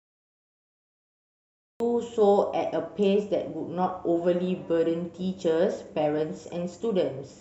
do so at a pace that would not overly burden teachers parents and students